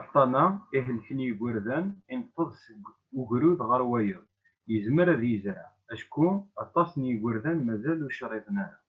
Aṭṭan-a, ihelken yigerdan, ineṭṭeḍ seg ugrud ɣer wayeḍ, yezmer ad yezreɛ, acku aṭas n yigerdan mazal ur criḍen ara.